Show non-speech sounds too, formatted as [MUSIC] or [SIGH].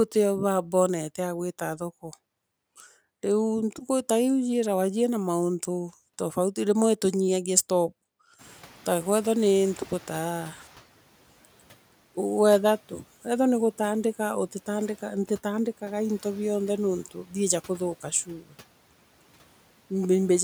gutii boonete agwita thoko Riu ntugu taiu githairwa ci na mauntu tofauti rimwe itu nyii thafia stock ta kwaithirwa ni ntuku taa [HESITATION] gwa ithatu gwaithwa ni gutandika ufitandika ntitandikaa into bionthe niuntu biiya kuthuka cura mbiyaa